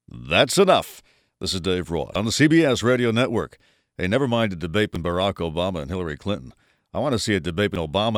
That's enough. This is Dave Ross on the CBS Radio Network. Hey, never mind the debate between Barack Obama and Hillary Clinton. I want to see a debate Obama